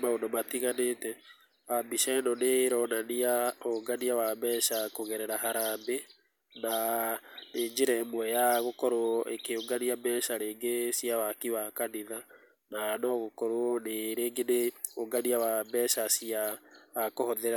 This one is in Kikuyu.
maũndũ matiganĩte. Mbica ĩno nĩ ĩronania ũngania wa mbeca kũgerera harambĩ na nĩ njĩra ĩmwe ya gũkorwo ĩkĩũngania mbeca rĩngĩ cia waki wa kanitha na no gũkorwo nĩ rĩngĩ nĩ ũngania wa mbeca cia kũhothera